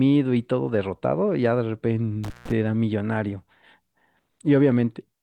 y todo derrotado, ya de repente era millonario. Y obviamente,